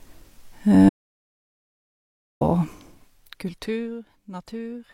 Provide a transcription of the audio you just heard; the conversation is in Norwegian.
på kultur, natur.